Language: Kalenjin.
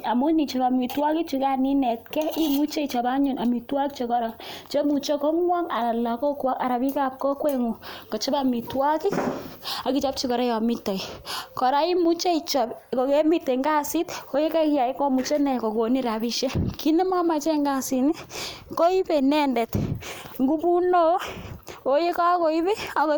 amun inichob amitwogichugan inetgei, imuche ichob anyun amitwogik che koron che imuche kong'wong anan lagokwok anan biikab kokweng'ung kochob amitwogik ak ichopchi kora yon mi toek. Kora imuche ichob kogemiten kasit ko ye keiyai komuche inee kogonin rabishek. Kiit nemomochen kasini ko ibe inendet ngubut neo, oh ye kagoib ii ak koib